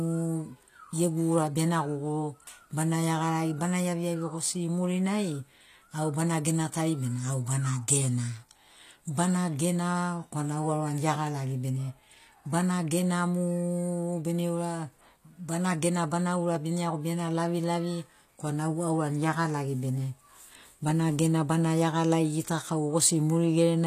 gegu ura bene guguru bana iagaragi bana iaviiavi gosi murinai au bana gena tari bena au bana gena bana gena korana au aurani iagalagani bene bana gena mu bene ura bana gena bana uravini iaogo benea lavilavi korana au aurani iagalagi bene bana gena bana iagalani gitakaugosi muri gerenai